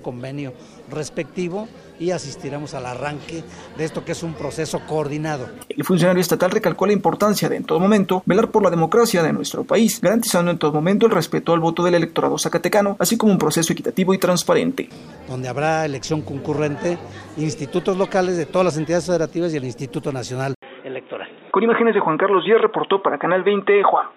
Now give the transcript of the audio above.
convenio respectivo y asistiremos al arranque de esto que es un proceso coordinado. El funcionario estatal recalcó la importancia de en todo momento velar por la democracia de nuestro país, garantizando en todo momento el respeto al voto del electorado zacatecano, así como un proceso equitativo y transparente. Donde habrá elección concurrente, institutos locales de todas las entidades federativas y el Instituto Nacional Electoral. Con imágenes de Juan Carlos Díaz reportó para Canal 20 Juan